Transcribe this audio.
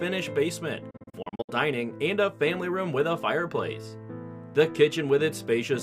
finished basement, formal dining, and a family room with a fireplace. The kitchen with its spacious